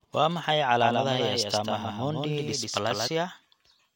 Waa maxay calaamadaha iyo astaamaha Mondi dysplasia?